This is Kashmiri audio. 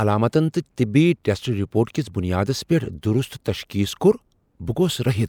علاماتن تہٕ طبی ٹیسٹ رپوٹ کس بنیادس پیٹھ درست تشخیص کو٘ر ، بہٕ گوس رہِتھ